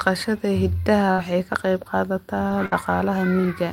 Dhaqashada idaha waxay ka qayb qaadataa dhaqaalaha miyiga.